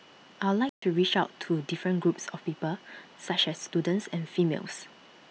I'll like to reach out to different groups of people such as students and females